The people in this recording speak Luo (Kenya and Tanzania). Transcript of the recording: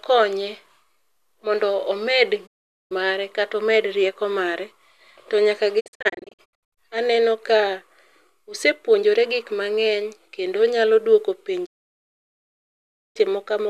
wakonye mondo omed mare kata omed rieko mare to nyaka gi sani aneno ka osepuonjore gik mang'eny kendo onyalo dwoko penjo moko